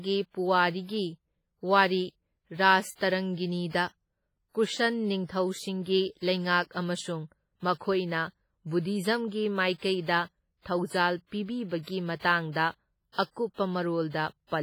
ꯄꯨꯋꯥꯔꯤꯒꯤ ꯋꯥꯔꯤ ꯔꯥꯖꯇꯔꯪꯒꯤꯅꯤꯗ ꯀꯨꯁꯟ ꯅꯤꯡꯊꯧꯁꯤꯡꯒꯤ ꯂꯩꯉꯥꯛ ꯑꯃꯁꯨꯡ ꯃꯈꯣꯏꯅ ꯕꯨꯙꯤꯖꯝꯒꯤ ꯃꯥꯏꯀꯩꯗ ꯊꯧꯖꯥꯜ ꯄꯤꯕꯤꯕꯒꯤ ꯃꯇꯥꯡꯗ ꯑꯀꯨꯞꯄ ꯃꯔꯣꯜꯗ